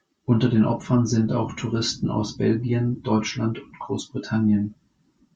Unter den Opfern sind auch Touristen aus Belgien, Deutschland und Großbritannien.